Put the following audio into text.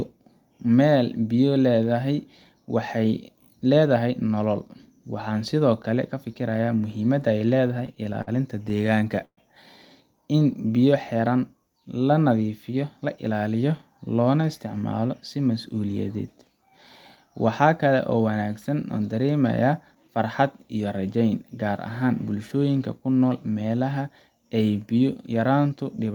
meel biyo leedahay waxay leedahay nolol. Waxaan sidoo kale ka fekerayaa muhiimadda ay leedahay ilaalinta deegaanka in biyo xireen la nadiifiyo, la ilaaliyo, loona isticmaalo si mas’uuliyad Waxaa kale oo aan dareemayaa farxad iyo rajayn, gaar ahaan bulshooyinka ku nool meelaha ay biyo yaraantu